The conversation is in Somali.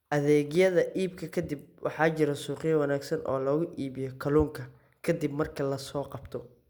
Adeegyada Iibka Kadib Waxaa jira suuqyo wanaagsan oo lagu iibiyo kalluunka ka dib marka la soo qabto.